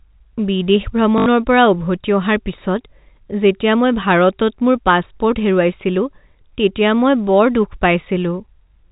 বিদেশ ভ্ৰমণৰ পৰা উভতি অহাৰ পিছত যেতিয়া মই ভাৰতত মোৰ পাছপোৰ্ট হেৰুৱাইছিলো তেতিয়া মই বৰ দুখ পাইছিলোঁ।